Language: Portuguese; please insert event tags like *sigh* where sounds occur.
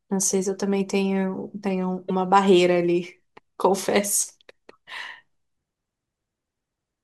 Francês eu também tenho, tenho uma barreira ali, *laughs* confesso.